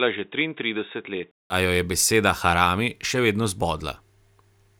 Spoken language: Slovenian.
že triintrideset let, a jo je beseda harami še vedno zbodla.